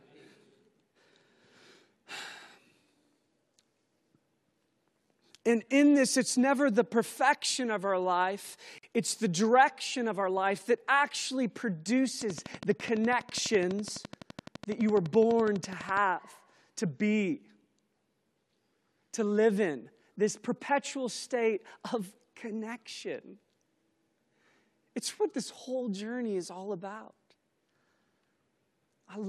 And in this, it's never the perfection of our life, it's the direction of our life that actually produces the connections that you were born to have, to be, to live in. This perpetual state of connection. It's what this whole journey is all about. I